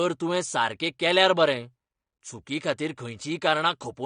तर, तुवें सारकें केल्यार बरें. चुकीं खातीर खंयचीय कारणां खपोवन